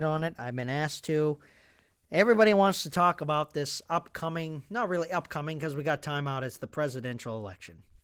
on it. I've been asked to. Everybody wants to talk about this upcoming, not really upcoming because we got time out, it's the presidential election.